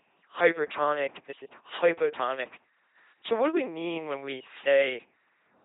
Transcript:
Hypertonic? Is it hypotonic? So what do we mean when we say